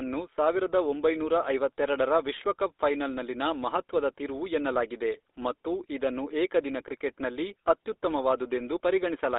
ಸಾವಿರದ ಒಂಬೈನೂರ ಐವತ್ತೆರೆಡರ ವಿಶ್ವಕಪ್ ಫೈನಲ್ನಲ್ಲಿನ ಮಹತ್ವದ ತಿರುವು ಎನ್ನಲಾಗಿದೆ ಮತ್ತು ಇದನ್ನು ಏಕದಿನ ಕ್ರಿಕೆಟ್ನಲ್ಲಿ ಅತ್ಯುತ್ತಮವಾದುದೆಂದು ಪರಿಗಣಿಸಲಾಗಿದೆ.